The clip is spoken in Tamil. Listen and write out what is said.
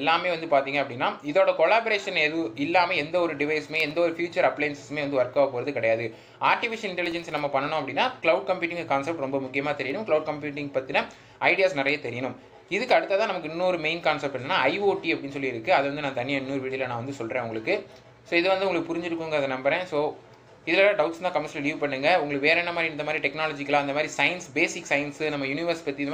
எல்லாமே வந்து பார்த்திங்க அப்படின்னா இதோட கொலாபரேஷன் எதுவும் இல்லாமல் எந்த ஒரு டிவைஸுமே எந்த ஒரு ஃபியூச்சர் அப்ளைன்ஸுமே வந்து ஒர்க் ஆக போகிறது கிடையாது ஆர்டிஃபிஷியல் இன்டெலிஜென்ஸ் நம்ம பண்ணணும் அப்படின்னா க்ளவுட் கம்ப்யூட்டிங் கான்செப்ட் ரொம்ப முக்கியமாக தெரியணும் க்ளவுட் கம்ப்யூட்டிங் பற்றின ஐடியாஸ் நிறைய தெரியணும் இதுக்கு அடுத்ததான் நமக்கு இன்னொரு மெயின் கான்செப்ட் என்னன்னா ஐஓடி அப்படின்னு சொல்லி இருக்குது அது வந்து நான் தனியாக இன்னொரு வீடியோவில் நான் வந்து சொல்கிறேன் உங்களுக்கு ஸோ இது வந்து உங்களுக்கு புரிஞ்சிருக்குங்கிறத நம்புகிறேன் ஸோ இதில் டவுட்ஸ் தான் கமெண்ட்ஸில் லீவ் பண்ணுங்கள் உங்களுக்கு வேறு என்ன மாதிரி இந்த மாதிரி டெக்னாலஜிக்கலாம் அந்த மாதிரி சயின்ஸ் பேசிக் சயின்ஸு நம்ம யூனிவர்ஸ் பற்றி இந்த